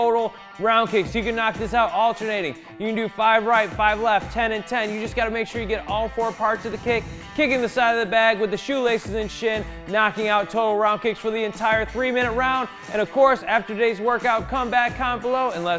total round kicks. You can knock this out alternating. You can do five right, five left, 10 and 10. You just gotta make sure you get all four parts of the kick, kicking the side of the bag with the shoelaces and shin, knocking out total round kicks for the entire three minute round. And of course, after today's workout, come back, comment below, and let